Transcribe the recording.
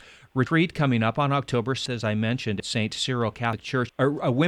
retreat coming up on October 7th, as I mentioned, at St. Cyril Catholic Church, a, a